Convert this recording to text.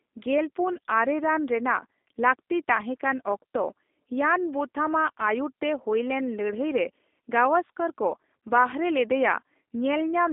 ᱜᱮᱞᱯᱩᱱ ᱟᱨᱮ ᱨᱟᱱ ᱨᱮᱱᱟᱜ ᱞᱟᱠᱛᱤ ᱛᱟᱦᱮᱠᱟᱱ ᱚᱠᱛᱚ, ᱤᱭᱟᱱ ᱵᱳᱛᱷᱟᱢ ᱟᱜ ᱟᱭᱩᱨ ᱛᱮ ᱦᱳᱭᱞᱮᱱ ᱞᱟᱹᱲᱦᱟᱹᱭ ᱨᱮ ᱜᱟᱣᱚᱥᱠᱚᱨ ᱠᱚ ᱵᱟᱦᱨᱮᱞᱮᱫᱮᱭᱟ ᱧᱮᱞᱧᱟᱢ